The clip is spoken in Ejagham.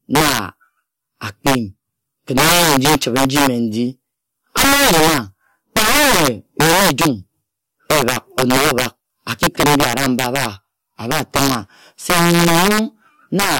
na akpüm kam eye-nji nchibhe nji me ndi Amo-yina, kpe ayene nnyen egum ekhak, ono Obhak, akin mbi abha- arang mba abha tonga se nne nyo na